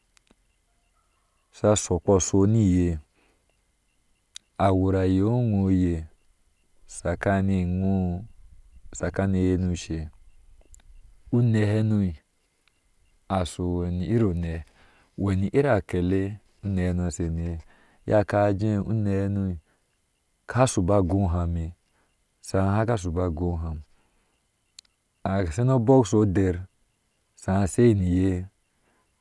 sha shokpo ni iye, awur aye iwɔɔ oye sakani eyo sakani ni ushe unee hano a shu wani in onee wani iri akele unee no a soniye yaka aji unehano ka shiba gooham ue shaa haka shipa gooham, a sonɔɔ obɔɔk she der shaa a sai ni iny